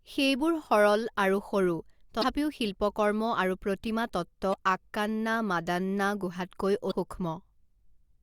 সেইবোৰ সৰল আৰু সৰু, তথাপিও শিল্পকৰ্ম আৰু প্ৰতিমাতত্ত্ব আক্কান্না মাদান্না গুহাতকৈ সূক্ষ্ম।